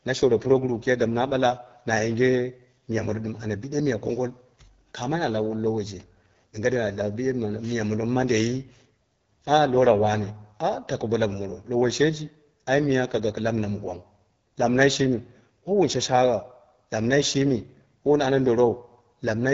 na shoore puroguru kim yadda mɨna ɓala na yinge mɨyan mondo ana ɓiɗe miya dɨm kongol kamal, na lau wul lowoi je ɗinga da na lau bide biɗe miya mondo mɨ mandu, ah lora wane ah bako bo bambɨmoro, bowoi sheji, ai miya ka kako la mina mi gwang lamnaii shimi, wowun shashaaghau lamnai shimi wowon ana ndorou